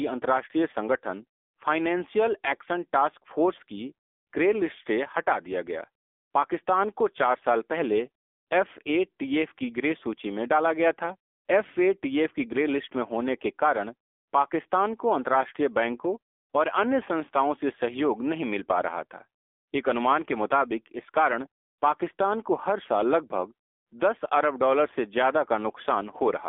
अंतर्राष्ट्रीय संगठन financial action task force की ग्रे लिस्ट से हटा दिया गया पाकिस्तान को चार साल पहले एफ ए टी एफ की ग्रे सूची में डाला गया था एफ ए टी एफ की ग्रे लिस्ट में होने के कारण पाकिस्तान को अंतर्राष्ट्रीय बैंकों और अन्य संस्थाओं से सहयोग नहीं मिल पा रहा था एक अनुमान के मुताबिक इस कारण पाकिस्तान को हर साल लगभग 10 अरब डॉलर से ज्यादा का नुकसान हो रहा